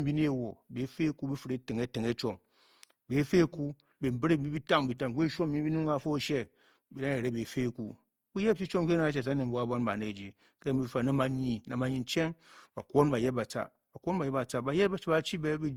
mbii ne ewo beifa ekwu bi fírè tinge-tinge chuom bei fa-ekwu bem-bìrè mbi bitang-bitang bi ku bi shuom nyin bi nyung ge ka fa oshie bi da e-re beifa-ekwu buyep chi atce ne nki, a buan ba ne ejii. ke bi munbi fu nang barnyinyi nang banyicheng ba-kwon bayep bi tca kwon bayep batca, bayep ba-chi beh bi